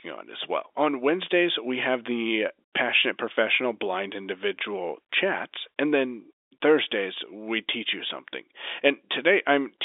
on as well. On Wednesdays, we have the Passionate Professional Blind Individual Chats, and then Thursdays, we teach you something. And today I'm